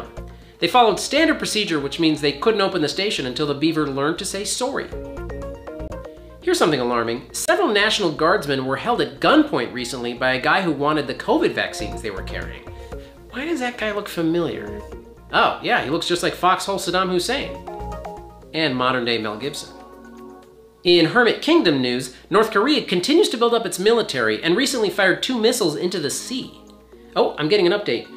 They followed standard procedure, which means they couldn't open the station until the beaver learned to say sorry. Here's something alarming. Several National Guardsmen were held at gunpoint recently by a guy who wanted the COVID vaccines they were carrying. Why does that guy look familiar? Oh, yeah, he looks just like Foxhole Saddam Hussein. And modern day Mel Gibson. In Hermit Kingdom news, North Korea continues to build up its military and recently fired two missiles into the sea. Oh, I'm getting an update.